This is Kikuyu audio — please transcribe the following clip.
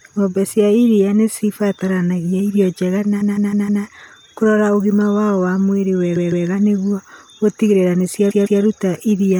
Ng'ombe cia iria nĩ cibataraga irio njega na kũrora ũgima wao wa mwĩrĩ wega nĩguo gũtigĩrĩra nĩ ciaruta iria